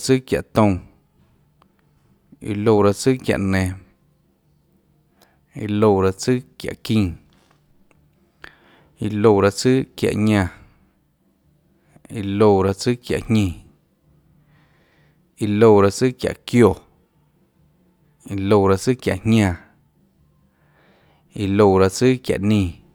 tsùàçiáhå toúnâ, iã loúã raâ tsùàçiáhå nen, iã loúã raâ tsùà çiáhå çínã, iã loúã raâ tsùà çiáhå ñánã, iã loúã raâ tsùà çiáhå jñínã, iã loúã raâ tsùà çiáhå çioè, iã loúã raâ tsùà çiáhå jñánã, iã loúã raâ tsùàçiáhå nínã,